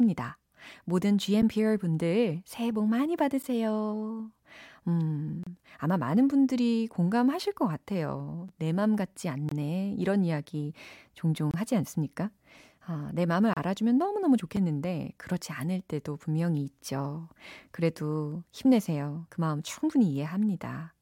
싶습니다. 모든 GMPR 분들 새해 복 많이 받으세요. 음, 아마 많은 분들이 공감하실 것 같아요. 내 맘 같지 않네. 이런 이야기 종종 하지 않습니까? 아, 내 마음을 알아주면 너무너무 좋겠는데, 그렇지 않을 때도 분명히 있죠. 그래도 힘내세요. 그 마음 충분히 이해합니다.